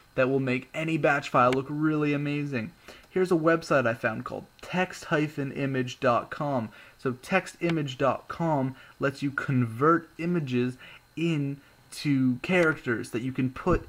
that will make any batch file look really amazing. Here's a website I found called text-image.com. So textimage.com lets you convert images in to characters that you can put